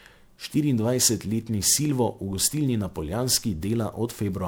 Štiriindvajsetletni Silvo v gostilni na Poljanski dela od